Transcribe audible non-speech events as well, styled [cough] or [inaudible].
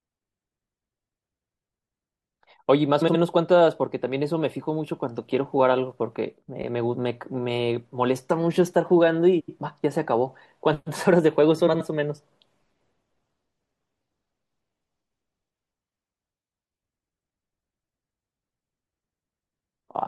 Oye, más o menos cuántas, porque también eso me fijo mucho cuando quiero jugar algo, porque eh, me, gu- me, me molesta mucho estar jugando y bah, ya se acabó. ¿Cuántas [laughs] horas de juego son más o menos? Ah,